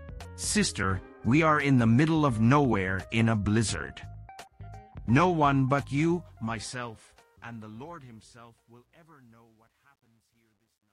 Sister, we are in the middle of nowhere in a blizzard. No one but you, myself, and the Lord himself will ever know what happens here this